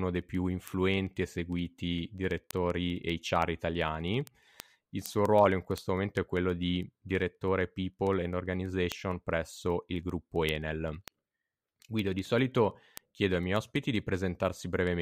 dei più influenti e seguiti direttori HR italiani. Il suo ruolo in questo momento è quello di direttore People and Organization presso il gruppo Enel. Guido, di solito chiedo ai miei ospiti di presentarsi